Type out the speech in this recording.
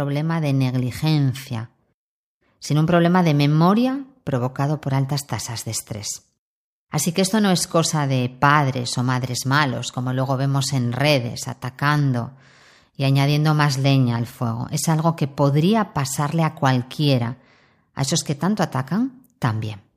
problema de negligencia, sino un problema de memoria provocado por altas tasas de estrés. Así que esto no es cosa de padres o madres malos, como luego vemos en redes, atacando y añadiendo más leña al fuego. Es algo que podría pasarle a cualquiera, a esos que tanto atacan también.